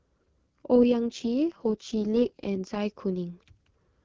Owyang Chi Ho Chee Lick and Zai Kuning